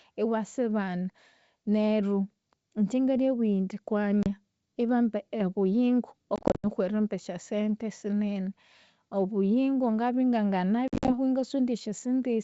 iwasibana. Neryo inje ngalyabugha indi kwanya ibamba obuyingo okwanya kwerimba esyasente sinene. Obuyingo ngabya inganganabyahu ingasondya esyasente